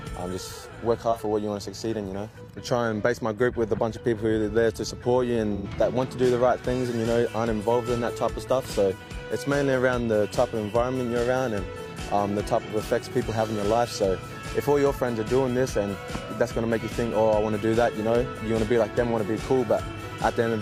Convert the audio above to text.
um, just work hard for what you want to succeed in, you know. I try and base my group with a bunch of people who are there to support you and that want to do the right things and, you know, aren't involved in that type of stuff. So it's mainly around the type of environment you're around and um, the type of effects people have in your life. So if all your friends are doing this and that's going to make you think, oh, I want to do that, you know, you want to be like them, want to be cool, but at the end of